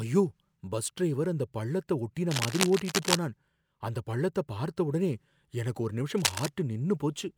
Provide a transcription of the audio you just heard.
ஐயோ, bus driver அந்தப் பள்ளத்த ஒட்டின மாதிரி ஓட்டிட்டு போனான், அந்த பள்ளத்த பார்த்த உடனே எனக்கு ஒரு நிமிஷம் ஹார்ட் நின்னு போச்சு